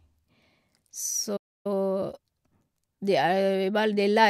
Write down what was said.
Så det er veldig